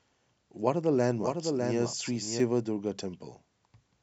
what are the landmarks near Sri Siva Durga Temple